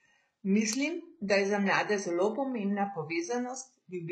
Mislim, da je za mlade zelo pomembna povezanost,